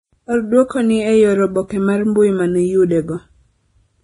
Or duoko ni e yor oboke mar mbui mane iyude go.